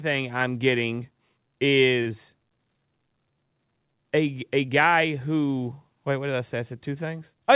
thing I'm getting is a a guy who Wait, what did I say? I said two things. Oh